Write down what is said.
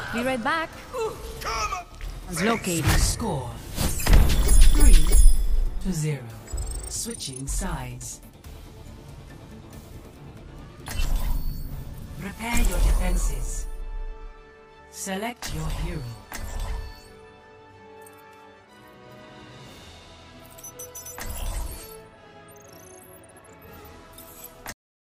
Be right back. Come on. located score. Three to zero. Switching sides. Repair your defenses. Select your hero.